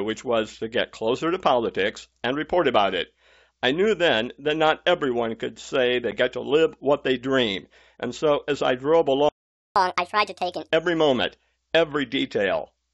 which was to get closer to politics and report about it. I knew then that not everyone could say they got to live what they dream, and so as I drove along, I tried to take in every moment, every detail.